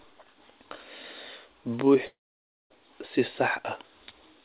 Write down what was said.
Buuxi si sax ah.